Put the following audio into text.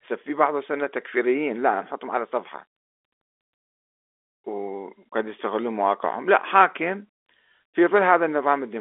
في بعض السنة تكفيريين لا نحطهم على صفحة وقد يستغلون مواقعهم لا حاكم في ظل هذا النظام